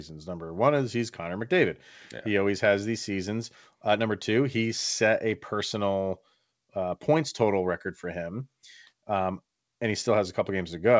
reasons. Number one is he's Connor McDavid. Yeah. He always has these seasons. Uh, number two, he set a personal uh, points total record for him. Um, and he still has a couple games to go.